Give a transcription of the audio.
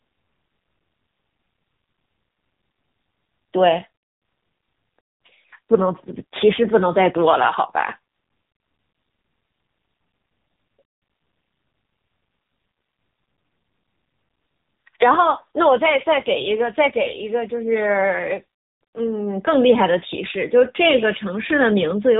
对。不能提示不能再多了，好吧？然后，那我再再给一个，再给一个，就是嗯，更厉害的提示，就这个城市的名字有